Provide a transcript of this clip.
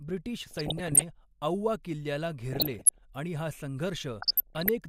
British सैन्याने औवा किल्ल्याला घेरले आणि हा संघर्ष अनेक